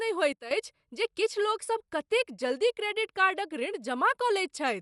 नहि होइत अछि जे किछु लोकसभ कतेक जल्दी क्रेडिट कार्डक ऋण जमा कऽ लैत छथि।